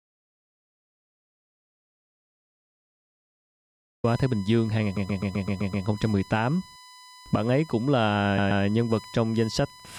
Á-Thái Bình Dương 2018. Bạn ấy cũng là nhân vật trong danh sách